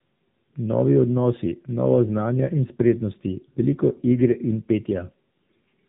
Novi odnosi, nova znanja in spretnosti, veliko igre in petja.